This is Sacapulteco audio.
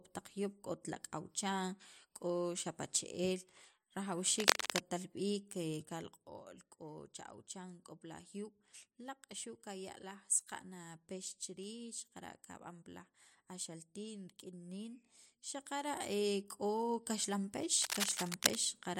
pi taq juyob' k'o talak' awuchan k'o xapa' che'el rajawxiikt katal b'iik ke kalaq'o'l k'o cha awuchan k'o pi ajuyub' laaq' xu' kaya' saqa'n apex chi riij xaqara' kab'an pi laj axaltiin rik'in niin xaqara' k'o kaxlanpex, kaxlanpex xaqara'